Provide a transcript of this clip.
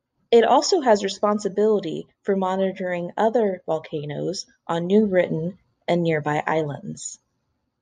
It also has responsibility for monitoring other volcanoes on New Britain and nearby islands.